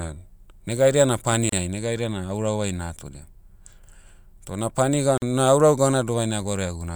na, nega haidia na pani'ai nega haidia na aurau'ai na'hatodiam. To na pani gan- na aurau gauna do bai na'gwauraia guna